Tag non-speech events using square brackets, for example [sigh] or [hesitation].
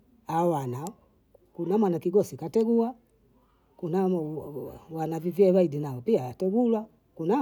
hao wana hao, kuna mwana kigosi kategua, kuna [hesitation] wanavivie waidi nao pia wategulwa. kunao